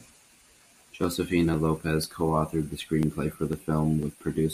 Josefina Lopez co-authored the screenplay for the film with producer